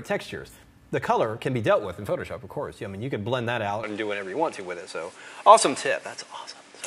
textures the color can be dealt with in Photoshop, of course. I mean, you can blend that out and do whatever you want to with it. So awesome tip. That's awesome.